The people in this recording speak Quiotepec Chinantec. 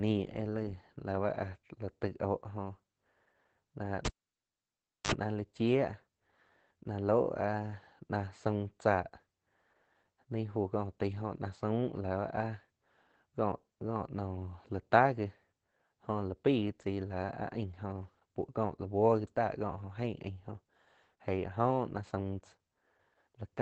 nig éh laig la báh áh taig óh jóh láh ná-ná li chiah na ló áh na saun tzáh naig fu ko taig na suam la bá áh có-có naum láh táh wi jo la peig wi chaig láh áh ain goh buo gi táh cóh o ein aing góh eig áh jo na saum tzáh la